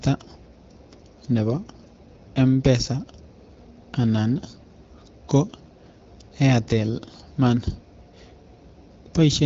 nebo Mpesa anan ko airtel money boisien